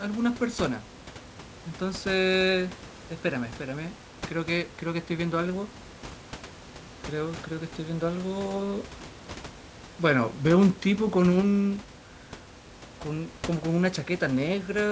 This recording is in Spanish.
algunas personas. Entonces, espérame, espérame. Creo que, creo que estoy viendo algo. Creo, creo que estoy viendo algo. Bueno, veo un tipo con un, con, como con una chaqueta negra.